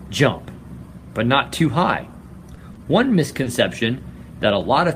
jump, but not too high. One misconception that a lot of